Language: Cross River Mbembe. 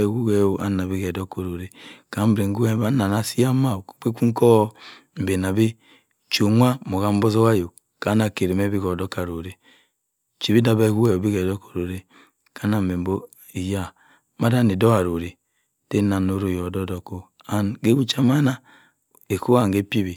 ana bhe ke odock-orori. mbowe beh ana ku asi yen ma? Egwu nwa ma-okam beb otok-ayok ku na keriye bhe odok arori. chitta okwue obi ke odok oriri kam na mbembe eya! Mada odok ara ri tana nro oyok odok odok ku